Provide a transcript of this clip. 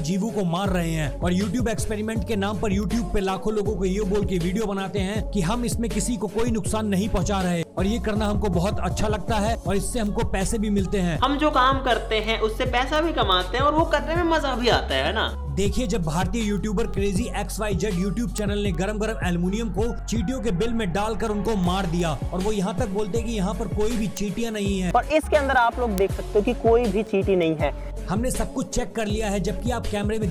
जीवों को मार रहे हैं और YouTube एक्सपेरिमेंट के नाम पर YouTube पे लाखों लोगों को ये बोल के वीडियो बनाते हैं कि हम इसमें किसी को कोई नुकसान नहीं पहुंचा रहे और ये करना हमको बहुत अच्छा लगता है और इससे हमको पैसे भी मिलते हैं हम जो काम करते हैं उससे पैसा भी कमाते हैं और वो करने में मजा भी आता है ना देखिए जब भारतीय YouTuber crazy X Y Z YouTube channel ने गरम गरम एल्यूमिनियम को चीटियों के बिल में डालकर उनको मार दिया और वो यहाँ तक बोलते कि यहाँ पर कोई भी चीटियाँ नहीं है और इसके अंदर आप लोग देख सकते हो कि कोई भी चीटी नहीं है हमने सब कुछ चेक कर लिया है जबकि आप कैमरे में